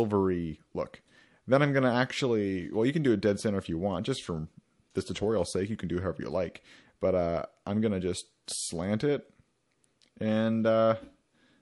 silvery look. Then I'm going to actually, well, you can do a dead center if you want, just for this tutorial's sake, you can do however you like. But uh, I'm going to just slant it and uh,